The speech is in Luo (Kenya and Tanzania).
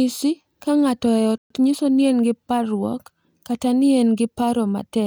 ka ng’ato e ot nyiso ni en gi parruok kata ni en gi paro matek,